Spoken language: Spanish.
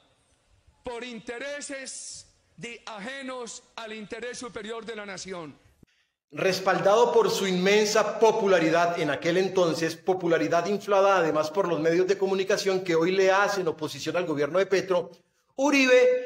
por intereses de ajenos al interés superior de la nación. Respaldado por su inmensa popularidad en aquel entonces, popularidad inflada además por los medios de comunicación que hoy le hacen oposición al gobierno de Petro, Uribe